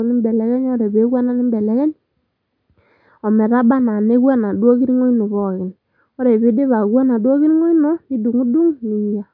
nimbelekeny ore peeku ena nimbelekeny ometaba anaa neku enaduo kirng'o ino pookin ore piidip aku enaduo kirng'o ino nidung'udung ninyia